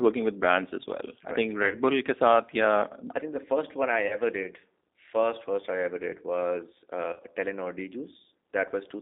working with brands as well I think Red Bull کے ساتھ یا I think the first one I ever did first first I ever did was Telenor D juice that was to